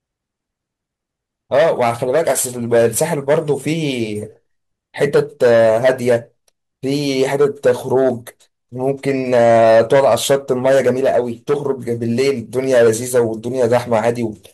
اه وعلى خلي بالك أصل الب- الساحل برضه فيه حتت آه، هاديه فيه حتت خروج ممكن آه، تقعد على الشط الميه جميله قوي تخرج بالليل الدنيا لذيذه والدنيا زحمه عادي وفي